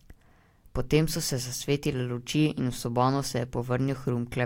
Potem so zasvetile luči in v sobano se je povrnil hrum